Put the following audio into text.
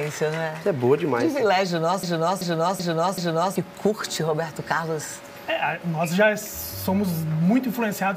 não é? Isso é boa demais. Privilégio nosso, que curte Roberto Carlos. É, nós já somos muito influenciados